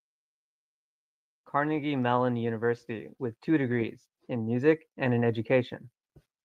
Costa graduated from Carnegie Mellon University with two degrees, in music and in education.